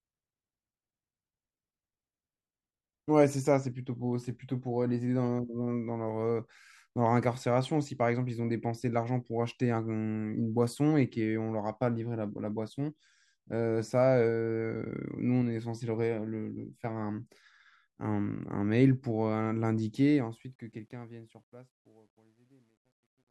Ouais, c'est ça, c'est plutôt pour, c'est plutôt pour euh, les aider dans, dans- dans leur, euh, dans leur incarcération. Si par exemple ils ont dépensé de l'argent pour acheter un- une boisson et qu'on leur a pas livré la, la boisson, euh, ça, euh, nous on est censé leur, le, le- faire un, un mail pour euh, l'indiquer et ensuite que quelqu'un vienne sur place pour, euh, pour les aider. Mais ça, c'est que dans